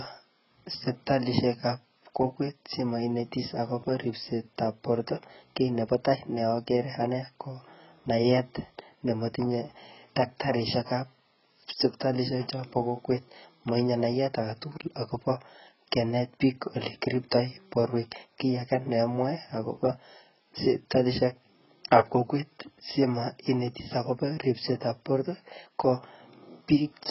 sipitalishek ap kokwet simo inetis akopo ripset ap porto, kiy nebo tai ne agere ane ko, naet nematinye daktarishek ap sipitalishek chobo kokwet. Matinye nayet age tugul akobo kenet biik ole kiriptoi borwek. Kiy age neamwae akobo sipitalishek ap kokwet simoinetis akobo ripsetab porto, ko biik